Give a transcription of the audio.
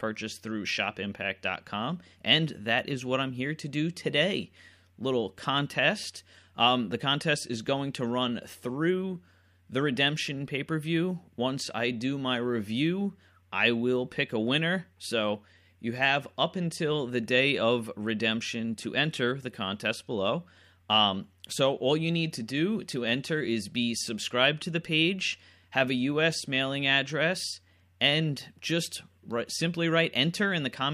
purchased through shopimpact.com, and that is what I'm here to do today. Little contest. Um, the contest is going to run through the Redemption pay per view. Once I do my review I will pick a winner. So you have up until the day of redemption to enter the contest below. Um, so all you need to do to enter is be subscribed to the page, have a U.S. mailing address, and just write, simply write enter in the comments